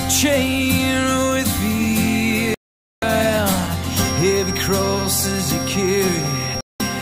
chained with fear. heavy crosses you carry,